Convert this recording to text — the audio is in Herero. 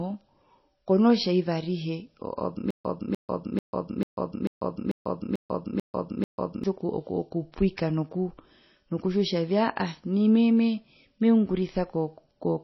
momootja eyuva arihe mehee okupwika nokuu nkutjiwa kutjavi aahaa nai me me meungurisa ko ko